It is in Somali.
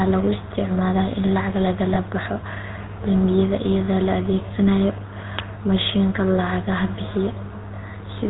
lagu isticmaalaa in lacag lagala baxo bangiyada iyadoo la adeegsanayo mashiinka lacagaha bixiya. Sidoo